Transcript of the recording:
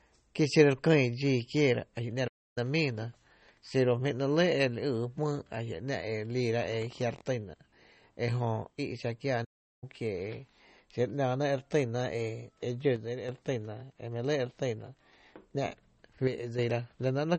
kí xiro re kýy dxíí kiééra a jia’ ‘nⱥ’ míina xiro jmí’ ‘nɇ’ lɇ e re ýy wÿÿ a jia’ e re líí e jia’ re týna e jö í’ xa kiaajná kiee’ xiro ‘nⱥⱥna re týna e dxó dsira e re týna e jmí’ lɇ e re týna ‘nⱥ’ fee’ dsira e la nɇ ‘nɇɇ’